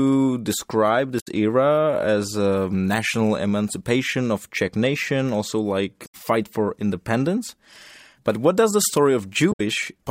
to describe this era as a national emancipation of Czech nation, also like the fight for independence. But what does the story of Jewish